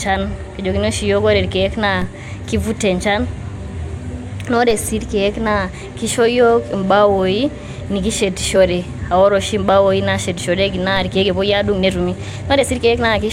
enchan ,kejokini oshi iyiook ore irkieek naa kivuta enchan. naa ore sii irkiiek naa kisho yiok imbaoi nikishetishore ore oshi mbaoi nashetishoreki naa irkieek epuoi adung netumi .ore sii irkieek naa kisho